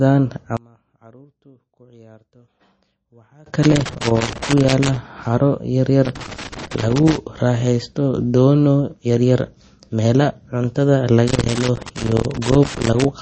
ama carruurtu ku ciyaarto. Waxa kale oo ku yaalla haro yar oo lagu raaxaysto doonyo yaryar, meelaha cuntada laga helo, iyo goob lagu